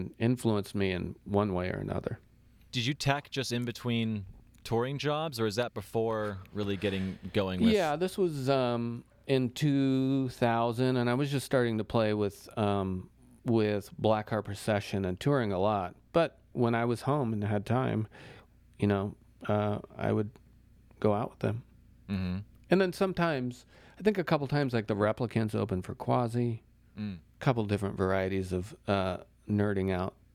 influenced me in one way or another. Did you tack just in between touring jobs or is that before really getting going with... Yeah, this was um, in 2000 and I was just starting to play with um, with Black Heart Procession and touring a lot. But when I was home and had time, you know, uh, I would go out with them. Mm-hmm. And then sometimes, I think a couple times, like the replikants open for Quasi, a mm. couple different varieties of uh, nerding out